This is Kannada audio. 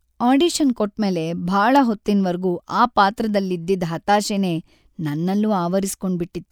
ಆಡಿಷನ್ ಕೊಟ್ಮೇಲೆ ಭಾಳ ಹೊತ್ತಿನ್ವರ್ಗೂ ಆ ಪಾತ್ರದಲ್ಲಿದ್ದಿದ್ ಹತಾಶೆನೇ ನನ್ನಲ್ಲೂ ಆವರಿಸ್ಕೊಂಡ್ಬಿಟ್ಟಿತ್ತು.